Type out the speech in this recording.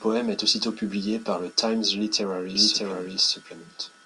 poème est aussitôt publié par le Times Literary Supplement.